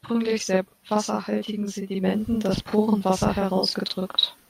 ursprünglich sehr wasserhaltigen Sedimenten das Porenwasser herausgedrückt.